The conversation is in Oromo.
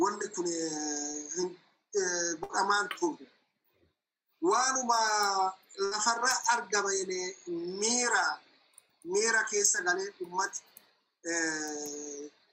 wanni kun eh, eh, godhamaan turu. Waanuma lafarra argame miira miira keessa galee ummati eh,